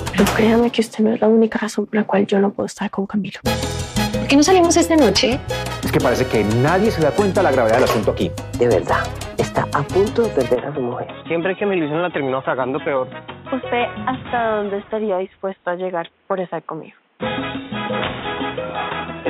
Pero créame que usted no es la única razón por la cual yo no puedo estar con Camilo. ¿Por qué no salimos esta noche? Es que parece que nadie se da cuenta de la gravedad del asunto aquí. De verdad, está a punto de perder a su mujer. Siempre que me la terminó fragando peor. ¿Usted hasta dónde estaría dispuesto a llegar por estar conmigo?